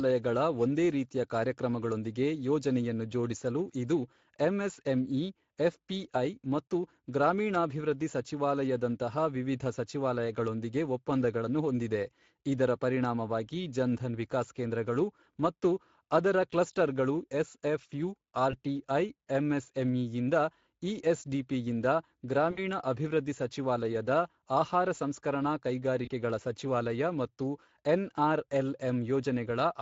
ಒಂದೇ ರೀತಿಯ ಕಾರ್ಯಕ್ರಮಗಳೊಂದಿಗೆ ಯೋಜನೆಯನ್ನು ಜೋಡಿಸಲು ಇದು ಎಂಎಸ್ಎಂಇ, ಎಫ್ ಪಿ ಐ ಮತ್ತು ಗ್ರಾಮೀಣಾಭಿವೃದ್ಧಿ ಸಚಿವಾಲಯದಂತಹ ವಿವಿಧ ಸಚಿವಾಲಯಗಳೊಂದಿಗೆ ಒಪ್ಪಂದಗಳನ್ನು ಹೊಂದಿದೆ, ಇದರ ಪರಿಣಾಮವಾಗಿ ಜನ್ ಧನ್ ವಿಕಾಸ್ ಕೇಂದ್ರಗಳು ಮತ್ತು ಅದರ ಕ್ಲಸ್ಟರ್ಗಳು S F U R T I, M S M E ಯಿಂದ ಇ ಎಸ್ ಡಿ ಪಿ ಯಿಂದ, ಗ್ರಾಮೀಣ ಅಭಿವೃದ್ಧಿ ಸಚಿವಾಲಯದ, ಆಹಾರ ಸಂಸ್ಕರಣಾ ಕೈಗಾರಿಕೆಗಳ ಸಚಿವಾಲಯ ಮತ್ತು ಎನ್ ಆರ್ ಎಲ್ ಎಮ್ ಯೋಜನೆಗಳ